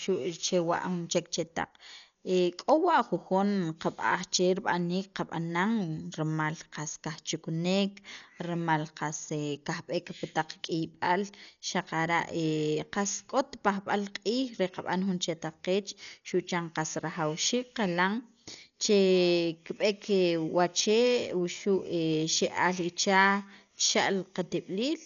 wuxu' chewa' jun chek chetaq k'o wa jujon qab'aj che rib'aniik qab'anan rimal qas kajchukunek rimal qas kajb'eek pi taq k'iyb'al xaqara' qast k'ot pajb'al q'iij re qab'an jun chetaq qeech xu' chan qas rajawxiik qaqilan che kib'eek wachee' wuxu' xe'aal ichal xa'l li qatib'iliil